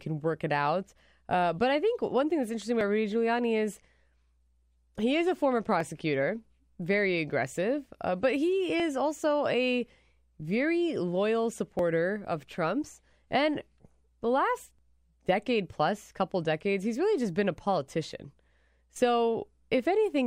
can work it out. Uh, but I think one thing that's interesting about Rudy Giuliani is he is a former prosecutor very aggressive, uh, but he is also a very loyal supporter of Trump's. And the last decade plus, couple decades, he's really just been a politician. So, if anything,